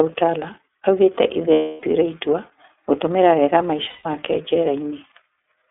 Chautala, aũgĩte ithe atũire itua "gũtũmĩra wega maisha make jerainĩ"